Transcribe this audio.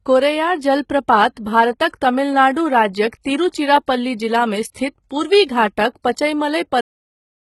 कोरैयार जलप्रपात भारतक तमिलनाडु राज्यक तिरुचिरापल्ली जिलामे स्थित पूर्वी घाटक पचईमलई